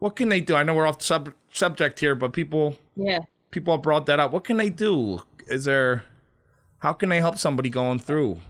what can they do? I know we're off sub- subject here, but people yeah people have brought that up. What can they do? Is there how can they help somebody going through?